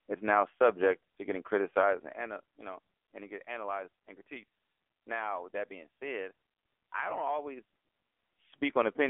it's now subject to getting criticized and, uh, you know, and you get analyzed and critiqued. Now, that being said, I don't always speak on opinion.